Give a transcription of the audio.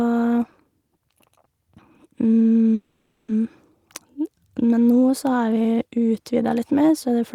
og Men nå så har vi utvida litt mer, så det er